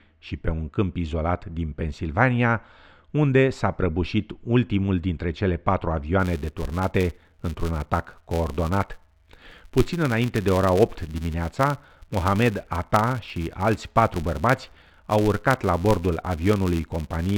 și pe un câmp izolat din Pennsylvania, unde s-a prăbușit ultimul dintre cele patru avioane deturnate într-un atac coordonat. Puțin înainte de ora 8 dimineața, Mohamed Ata și alți patru bărbați au urcat la bordul avionului companiei